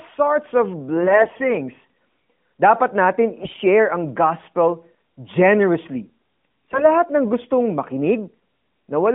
sorts of blessings. Dapat natin i-share ang gospel generously sa lahat ng gustong makinig na